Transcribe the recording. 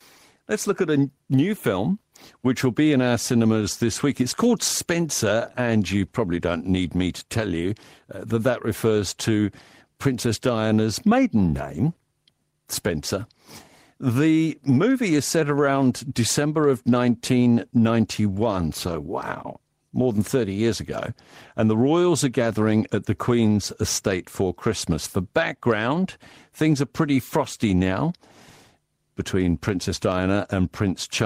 Let's look at a new film which will be in our cinemas this week. It's called Spencer, and you probably don't need me to tell you uh, that that refers to Princess Diana's maiden name, Spencer. The movie is set around December of 1991, so wow, more than 30 years ago. And the royals are gathering at the Queen's estate for Christmas. For background, things are pretty frosty now between Princess Diana and Prince